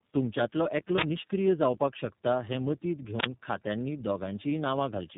तुमच्यांतलो एकलो निश्क्रीय जावपाक शकता हें मतींत घेवन खात्यांनी दोगांयचींय नांवां घालचीं.